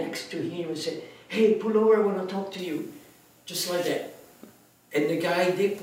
next to him and said, hey, pull over, I want to talk to you. Just like that. And the guy did